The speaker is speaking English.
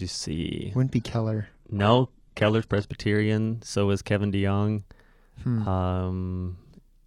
TGC. Wouldn't be Keller. No, Keller's Presbyterian. So is Kevin DeYoung. Hmm. Um,